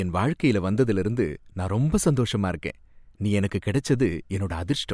என் வாழ்க்கையில வந்ததுல இருந்து நான் ரொம்ப சந்தோஷமா இருக்கேன். நீ எனக்கு கிடைச்சது என்னோட அதிர்ஷ்டம்.